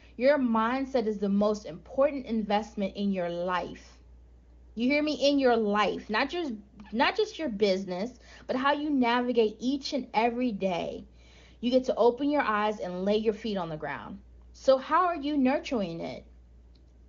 your mindset is the most important investment in your life. You hear me in your life, not just not just your business, but how you navigate each and every day. You get to open your eyes and lay your feet on the ground. So how are you nurturing it?